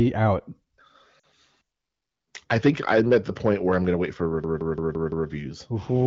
you out? I think I'm at the point where I'm gonna wait for reviews.